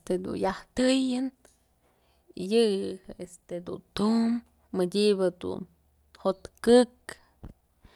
dun yaj teyën yë este dun tumbë mëdyëbë dun jo'ot këk